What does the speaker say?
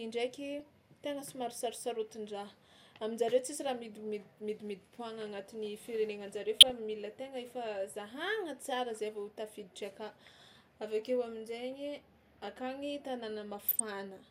ndraiky tegna somary sarosarotin-draha, amin-jareo tsisy raha midimidi- midimidi-poagna agnatin'ny firenenan-jare fa mila tegna efa zahagna tsara zay vao tafiditra aka, avy akeo amin-jaigny akagny tanàna mafana,